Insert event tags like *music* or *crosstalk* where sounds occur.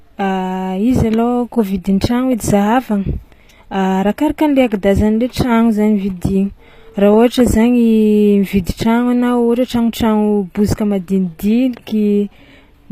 *hesitation* Izy alôha kôa vidin-tragno edy zahavagna *hesitation* arakaraka an'le agedazan'le tragno zany vidiny ,raha ôhatra zagny mividy tragno anao ohatra hoe tragnotragno bozaka madinidiniky